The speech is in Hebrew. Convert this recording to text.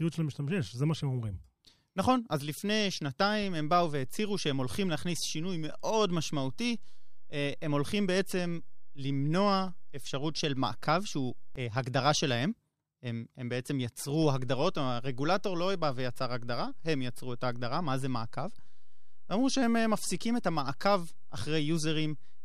של המשתמש, זה מה שהם אומרים. נכון, אז לפני שנתיים הם באו והצהירו שהם הולכים להכניס שינוי מאוד משמעותי. אה, הם הולכים בעצם למנוע אפשרות של מעקב, שהוא אה, הגדרה שלהם, הם, הם בעצם יצרו הגדרות, הרגולטור לא בא ויצר הגדרה, הם יצרו את ההגדרה, מה זה מעקב. אמרו שהם אה, מפסיקים את המעקב אחרי יוזרים